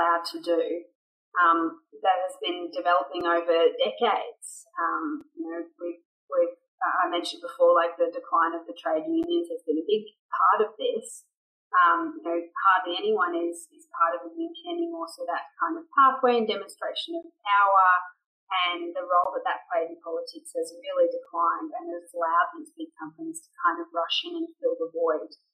allowed to do um, that has been developing over decades. Um, you know, we've, we've uh, I mentioned before, like the decline of the trade unions has been a big part of this. Um, you know, hardly anyone is, is part of a union anymore. So that kind of pathway and demonstration of power and the role that that played in politics has really declined and has allowed these big companies to kind of rush in and fill the void.